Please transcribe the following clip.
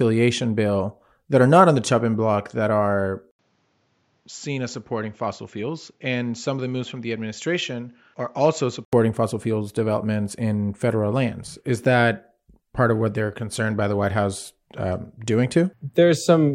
reconciliation bill that are not on the chopping block that are seen as supporting fossil fuels. And some of the moves from the administration are also supporting fossil fuels developments in federal lands. Is that part of what they're concerned by the White House um, doing too? There's some